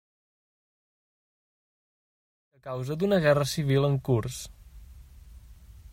La població continua de patir a causa d'una guerra civil en curs.